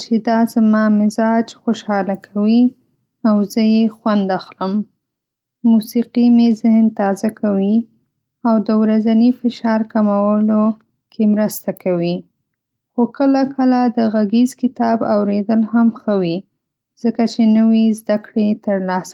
چې دا زما مزاج خوشحاله کوي او زه یې له خوند اخلم. موسیقي مې ذهن تازه کوي او د ورځني فشار کمولو کې مرسته کوي. خو کله کله د غږیز کتاب اورېدل هم ښه وي ځکه چې نوې زده کړې ترلاسه